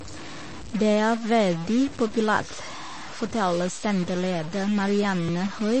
Det er veldig populært, forteller senterleder Marianne Høi.